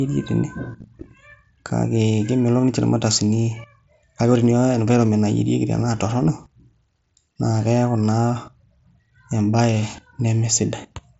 aayierie kake ore environment nagirai aayierie tenaa torrono naa keeku naa embaye nemesidai.